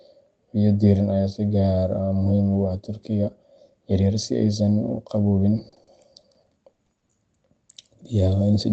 Biyo diirran ayaa si gaar ah muhiim ugu ah turkiga yaryar si aysan u qabooqin. Biyaha waa in si